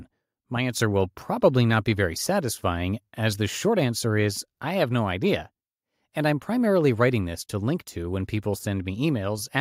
My answer will probably not be very satisfying, as the short answer is I have no idea and I'm primarily writing this to link to when people send me emails